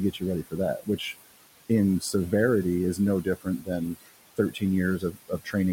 get you ready for that, which in severity is no different than 13 years of, of training